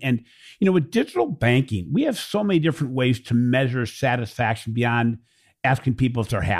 and you know with digital banking, we have so many different ways to measure satisfaction beyond asking people if they're